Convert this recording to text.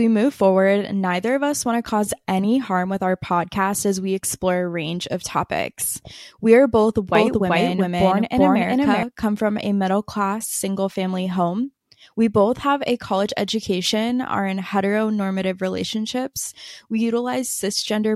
we move forward, neither of us want to cause any harm with our podcast as we explore a range of topics. We are both white women, born in America, come from a middle class single family home. We both have a college education, are in heteronormative relationships. We utilize cisgender